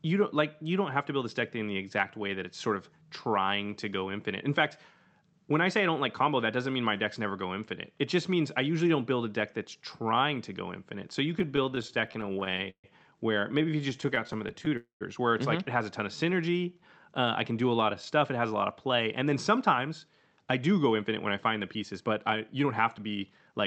you don't like you don't have to build this deck in the exact way that it's sort of trying to go infinite. In fact, when I say I don't like combo, that doesn't mean my decks never go infinite. It just means I usually don't build a deck that's trying to go infinite. So you could build this deck in a way where maybe if you just took out some of the tutors, where it's mm-hmm. like it has a ton of synergy, uh, I can do a lot of stuff, it has a lot of play, and then sometimes I do go infinite when I find the pieces, but I you don't have to be